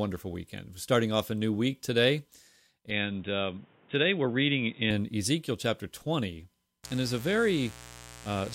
wonderful weekend. We're starting off a new week today, and um, today we're reading in Ezekiel chapter 20, and it's a very uh,